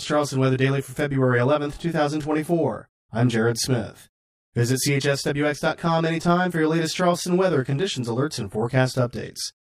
Charleston Weather Daily for February 11th, 2024. I'm Jared Smith. Visit chswx.com anytime for your latest Charleston weather, conditions, alerts, and forecast updates.